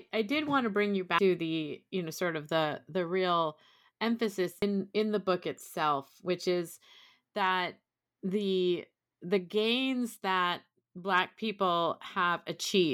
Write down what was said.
I did want to bring you back to the you know sort of the the real emphasis in in the book itself, which is that the the gains that black people have achieved